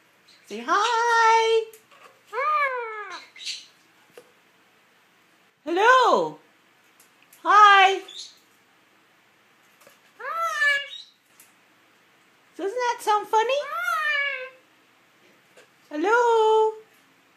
Say hi. Doesn't that sound funny? Hello?